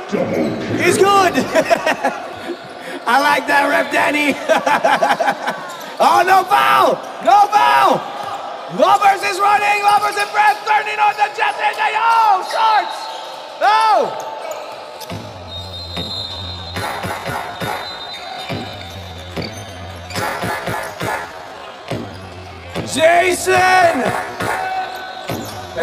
is good. I like that, Ref Danny. oh, no foul! No foul! Lovers is running! Lovers and Brad turning on the Jets and they, oh, shorts! No! Jason!